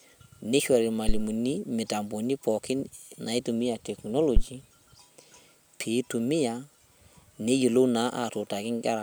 nishori irmalimuni imitamboni pookin naitumia technology piitumia neyiolou naa atutaki inkera